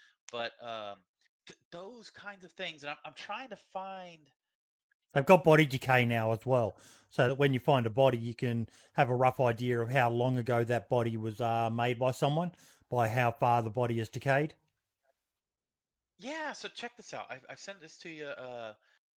but um th- those kinds of things and I'm, I'm trying to find they've got body decay now as well so that when you find a body you can have a rough idea of how long ago that body was uh, made by someone by how far the body has decayed yeah so check this out i've, I've sent this to you uh